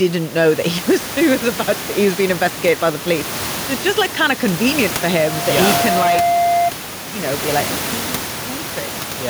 didn't know that he was he was about to be he was being investigated by the police. So it's just like kind of convenient for him that yeah. he can like, you know, be like, oh, maybe it's the Matrix. Yeah,